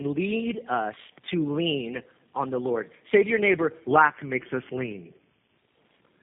lead us to lean on the Lord. Say to your neighbor, lack makes us lean.